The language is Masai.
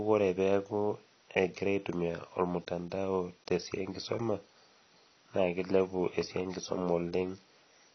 ore pee eaku egiraa aitumia ormutandao te esiai e enkisuma, naake keilepu oshi enkisuma oleng'